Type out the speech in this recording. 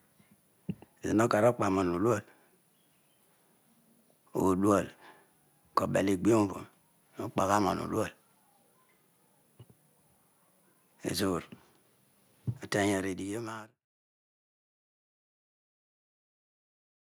ezoor hokar hokpa monu odual, odual kahal egbiomh bho hokpagha roonu odual ezoor epemy oridighioroaon ilo odual